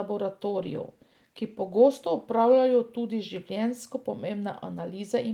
laboratorijev, ki pogosto opravljajo tudi življenjsko pomembne analize